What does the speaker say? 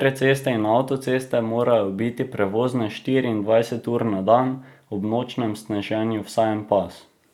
ceste in avtoceste morajo biti prevozne štiriindvajset ur na dan, ob nočnem sneženju vsaj en pas.